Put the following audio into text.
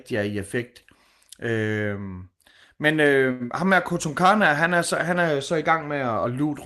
rigtig er i effekt. Øh, men øh, ham her Kotonkana, han er, så, han er så i gang med at, at loot